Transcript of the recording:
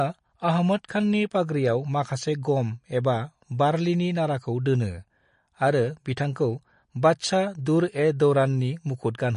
अहमद खाननि पागरियाव माखासे गम एबा बारलिनि नाराखौ दोनो आरो बिथांखौ बादशाह, दुर्-ए-दौराननि मुखुत